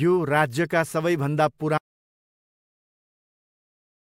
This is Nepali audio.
यो राज्यका सबैभन्दा पुरानो